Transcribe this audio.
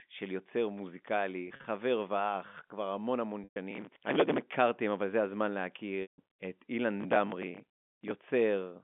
של יוצר מוזיקלי, חבר ואח, כבר המון המון שנים. אני לא יודע אם הכרתם, אבל זה הזמן להכיר את אילן דמרי, יוצר,